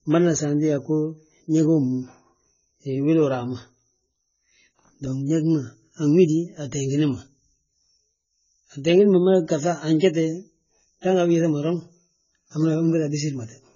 Bmadana saanti yaa ñég hommu wilu raama. Dong ñég ma anwidi ateengini ma. Ateengini ma mada gaŧa anjete, ndango abiiŧa ma doroŋ, bires, umbiiŧa abesirmate,